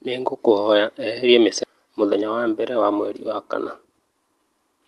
nĩ ngũkũhoya eherie mĩcemanio mũthenya wa mbere wa mweri wa kana.